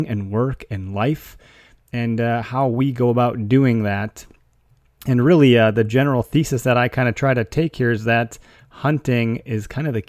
and work and life and uh, how we go about doing that. And really, uh, the general thesis that I kind of try to take here is that hunting is kind of the